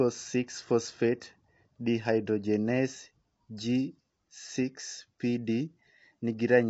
6 phosphate dehydrogenase (G6PD) ni gi